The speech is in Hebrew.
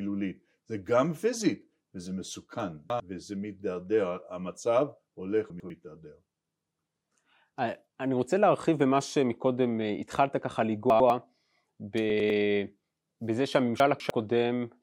מילולית, זה גם פיזית, וזה מסוכן, וזה מתדרדר, המצב הולך ומתדרדר. אני רוצה להרחיב במה שמקודם אה, התחלת ככה לנגוע בזה שהממשל הקודם